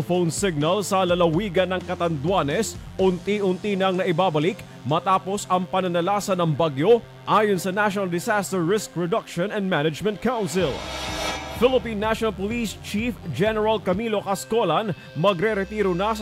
signal sa lalawigan ng Katanduanes unti-unti nang naibabalik matapos ang pananalasa ng bagyo ayon sa National Disaster Risk Reduction and Management Council. Philippine National Police Chief General Camilo Cascolan magre-retiro na sa